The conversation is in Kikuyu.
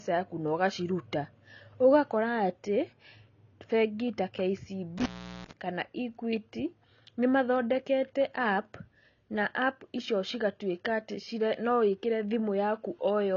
yaku nogaciruta. Ũgakora atĩ, bengi ta KCB, kana Equity, nĩmathondekete App, na App icio cigatuĩka atĩ, no wĩkĩre thimũ yaku o